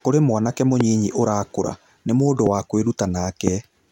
Kũri mwanake mũnyinyi urakũra, nĩ mũndũwa kwĩruta nake.